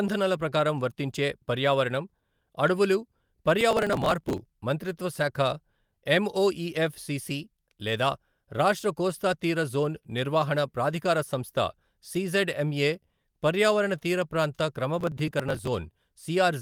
నిబంధనల ప్రకారం వర్తించే పర్యావరణం, అడవులు పర్యావరణ మార్పు మంత్రిత్వ శాఖ ఎంఒఇఎఫ్ సిసి లేదా రాష్ట్ర కోస్తాతీర జోన్ నిర్వహణ ప్రాథికార సంస్థ సిజెడ్ ఎంఎ పర్యావరణ తీర ప్రాంత క్రమబద్ధీకరణ జోన్ సిఆర్జెడ్